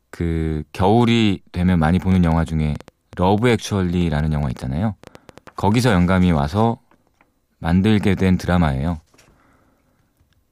그 겨울이 되면 많이 보는 영화 중에 러브 액츄얼리라는 영화 있잖아요. 거기서 영감이 와서 만들게 된 드라마예요.